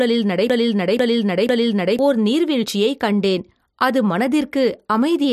சூழலில் ஓர் நீர்வீழ்ச்சியை கண்டேன். அது மனதிற்கு அமைதியை